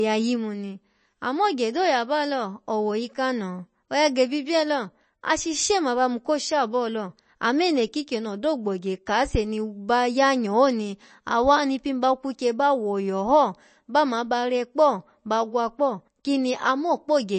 ya yimu ni amma ogye da yaba lo, owoyi kano? Oya gibyibye lo ashishe ma ba yimu ko sha bo lo amma eno kikyeni odo gbogye kase ni ba yanya ho ni, awa ni pin ba kwukye ba woya ho, ba maba re kpo ba gwa kpo, kini amo kpogye